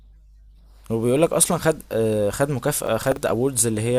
وبيقولك اصلا خد آه، خد مكافأة خد اووردز اللي هي